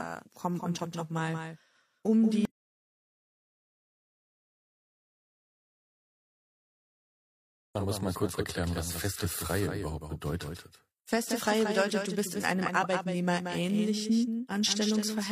da kommen on top nochmal um die man muss mal kurz erklären, was feste Freie überhaupt bedeutet. Feste Freie bedeutet, du bist in einem arbeitnehmerähnlichen Anstellungsverhältnis